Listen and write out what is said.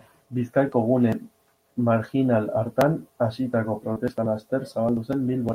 Bizkaiko gune marjinal hartan hasitako protesta laster zabaldu zen Bilbora.